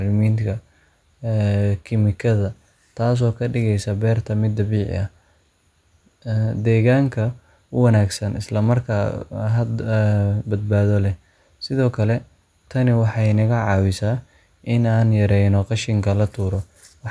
bacriminta kiimikada taasoo ka dhigayso beerta mida biixi ah deegaanka wanaagsan islamarkaana hadda badbaado leh sidoo kale tani waxay naga caawisaa in aan yareyno qashinka la tuuro